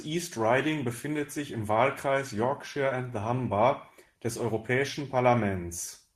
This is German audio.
East Riding befindet sich im Wahlkreis "Yorkshire and the Humber" des Europäischen Parlaments.